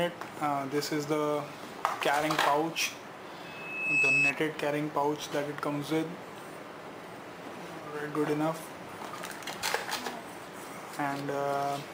Uh, this is the carrying pouch, the netted carrying pouch that it comes with. Right, good enough. And uh,